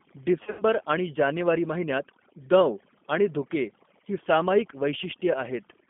डिसेंबर आणि जानेवारी महिन्यात दंव आणि धुके ही सामायिक वैशिष्ट्ये आहेत.